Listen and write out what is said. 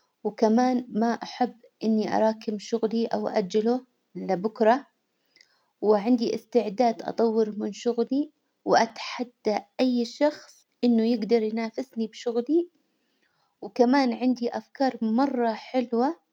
وكمان ما أحب إني أراكم شغلي أو أؤجله لبكره، وعندي إستعداد أطور من شغلي، وأتحدى أي شخص إنه يجدر ينافسني بشغلي، وكمان عندي أفكار مرة حلوة